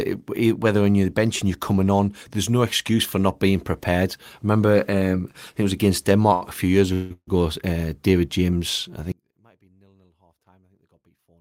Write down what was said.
it, it, whether on your bench and you're coming on, there's no excuse for not being prepared. I remember um, it was against Denmark a few years ago. Uh, David James, I think